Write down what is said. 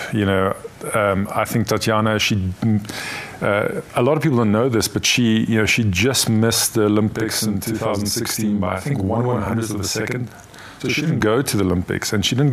You know, um, I think Tatjana, she, mm, uh, a lot of people don't know this, but she, you know, she just missed the Olympics in 2016 by I think one one hundredth of a second. So she didn't go to the Olympics and she didn't